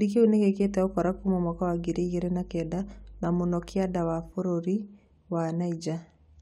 kĩu nĩ gĩkĩĩte ũkora kuuma mwaka wa ngiri igĩrĩ na kenda, na mũno kĩanda wa bũrũri wa Nainja.